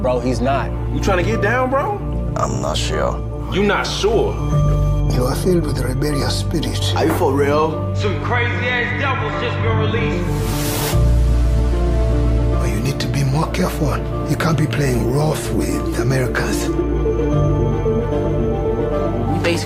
bro, he's not. You trying to get down, bro? I'm not sure. You not sure? You are filled with rebellious spirit. Are you for real? Some crazy ass devils just been released to be more careful. You can't be playing rough with Americans. We basically